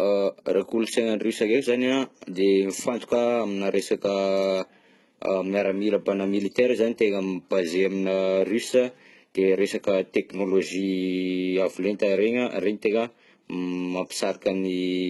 Raha kolontsaina russe ndreky zany an, de mifantoka aminà resaka miaramila mbana militaire zany tegna mi baser aminà Russe de resaka technologie avo lenta regny an, regny tegna mampisarika ny